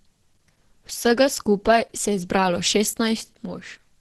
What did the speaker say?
Vsega skupaj se je zbralo šestnajst mož.